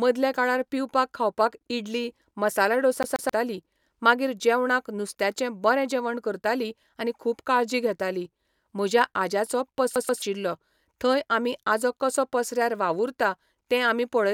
मदले काळार पिवपाक खावपाक इडली, मसाला डोसा करताली. मागीर जेवणाक नुस्त्याचें बरें जेवण करताली आनी खूब काळजी घेताली. म्हज्या आज्याचो पसरो आशिल्लो थंय आमी आजो कसो पसऱ्यार वावुरता तें आमी